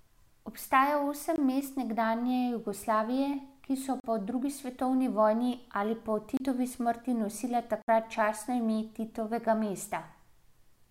Obstaja osem mest nekdanje Jugoslavije, ki so po drugi svetovni vojni ali po Titovi smrti nosila takrat častno ime Titovega mesta.